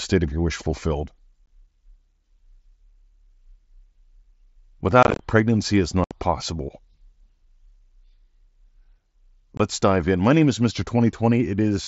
state of your wish fulfilled. Without it, pregnancy is not possible. Let's dive in. My name is Mr. 2020. It is